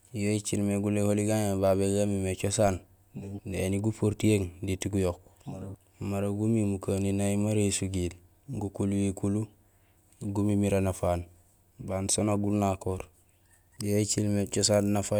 yo écilmé gulé oli gaamé babé gamiir mé cosaan éni gupuur tiying diit guyook mara gumiir mukanineej mara ésugil gukuhil kulu gumimiir anafaan baan sén nak gunakoor yo écilmé cosaan nafa